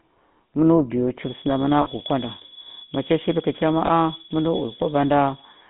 məno biyo chul sə da məna gwa kwa nda macha shilkə cha ma a məno uya kwaba nda